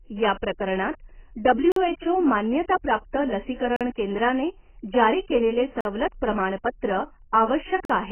या प्रकरणात, डब्ल्यूएचओ मान्यताप्राप्त लसीकरण केंद्राने जारी केलेले सवलत प्रमाणपत्र आवश्यक आहे.